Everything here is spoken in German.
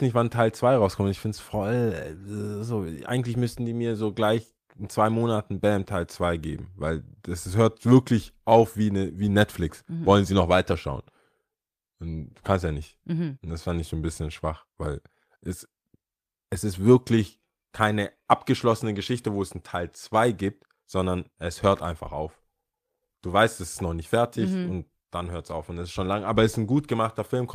nicht, wann Teil 2 rauskommt. Ich finde es voll äh, so. Eigentlich müssten die mir so gleich in zwei Monaten Bam Teil 2 geben, weil das, das hört wirklich auf wie, eine, wie Netflix. Mhm. Wollen sie noch weiterschauen? Und du kannst ja nicht. Mhm. Und das fand ich so ein bisschen schwach, weil es, es ist wirklich keine abgeschlossene Geschichte, wo es einen Teil 2 gibt, sondern es hört einfach auf. Du weißt, es ist noch nicht fertig mhm. und dann hört es auf und es ist schon lang. Aber es ist ein gut gemachter Film,